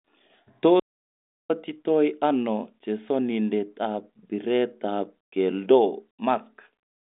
Tos ibwotitoi ano chesonindet ab biret ab keldo Mark?